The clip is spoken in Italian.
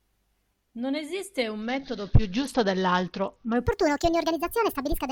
Non esiste un metodo più giusto dell'altro, ma è opportuno che ogni organizzazione stabilisca